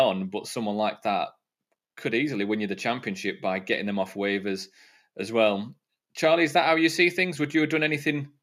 on, but someone like that could easily win you the championship by getting them off waivers as well. Charlie, is that how you see things? Would you have done anything